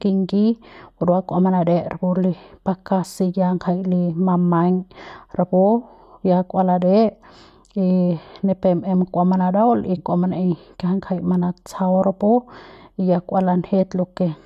kingiñ burua kua manade rapu li pakas se ngja ya li mamaiñ rapu ya kua lade y ni pe em kua manadaul y y kua manaei kiajai ngjai manatsjau rapu y ya kua lanjet lo ke